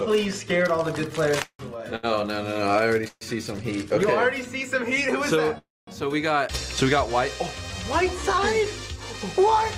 Hopefully you scared all the good players away. No, no, no, no. I already some heat. Okay. You already see some heat? Who is so, that? So we got so we got white. Oh. White side? What?